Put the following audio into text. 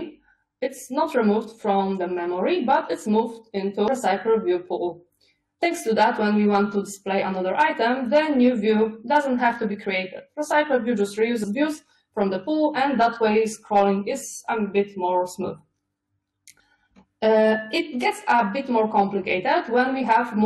it's not removed from the memory, but it's moved into Recycler View pool. Thanks to that, when we want to display another item, the new view doesn't have to be created. Recycler view just reuses views from the pool, and that way scrolling is a bit more smooth. Uh, it gets a bit more complicated when we have